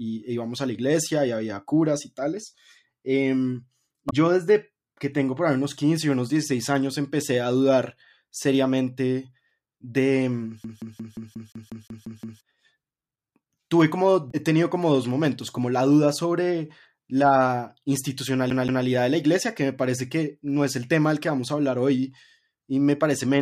y e íbamos a la iglesia y había curas y tales. Em, y yo desde que tengo por ahí unos 15 y unos 16 años empecé a dudar seriamente de, tuve como, he tenido como dos momentos, como la duda sobre la institucionalidad de la iglesia, que me parece que no es el tema del que vamos a hablar hoy y me parece